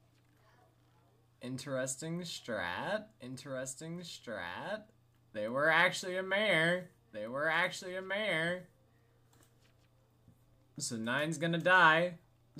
Interesting strat. They were actually a mayor.